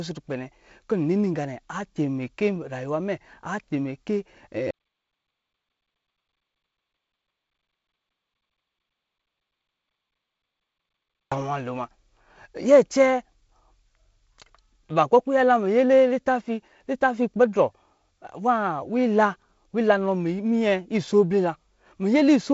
kusrukpɛ mɛ kɔ rayuwa ngana atemece rayuwa mɛ lɛɛ ndamowa lo ma. Nyɛ cɛɛ ba kpɛ kwaya la miyele litafi, latafi kpɛdrɔ wa ila nɔ minyɛ iso ablila imele iso